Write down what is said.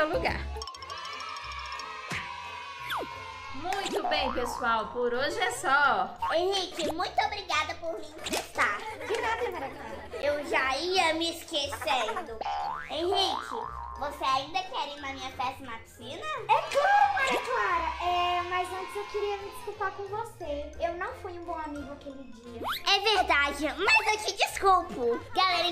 lugar. Muito bem, pessoal. Por hoje é só. Henrique, muito obrigada por me emprestar. De nada, Maria Clara. Eu já ia me esquecendo. Henrique, você ainda quer ir na minha festa na piscina? É claro, Maria Clara! É, mas antes eu queria me desculpar com você. Eu não fui um bom amigo aquele dia. É verdade, mas eu te desculpo. Galerinha,